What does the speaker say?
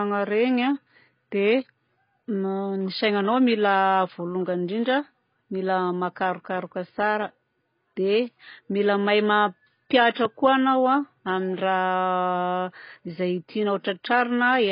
ireny a dia ny sainanao mila voalongany indrindra mila mahakarokaroka tsara dia mila mahay mampihatra koa anao an'ny raha izay tianao ho tratrarina